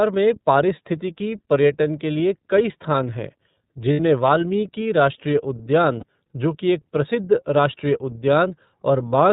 में पारिस्थितिकी पर्यटन के लिए कई स्थान हैं, जिनमें वाल्मीकि राष्ट्रीय उद्यान, जो कि एक प्रसिद्ध राष्ट्रीय उद्यान और बाघ